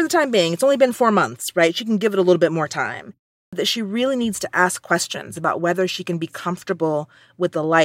the time being, it's only been four months, right? She can give it a little bit more time, but that she really needs to ask questions about whether she can be comfortable with the